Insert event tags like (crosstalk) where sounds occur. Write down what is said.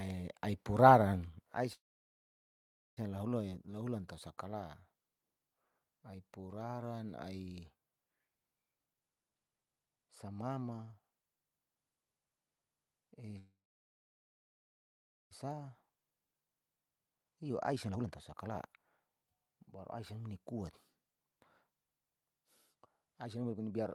ai puraran a'i sala hulua laulan tau saka la, ai piraran, ai samama, esa ai salahula ta saka la baru ai same nikuat, ai (unintelligible) biar